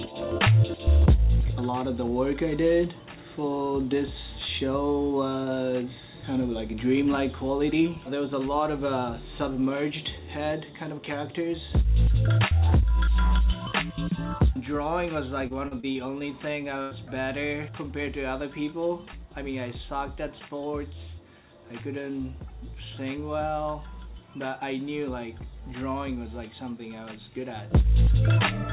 the work I did for this show was kind of like dreamlike quality. There was a lot of uh, submerged head kind of characters. Drawing was like one of the only thing I was better compared to other people. I mean, I sucked at sports. I couldn't sing well, but I knew like drawing was like something I was good at.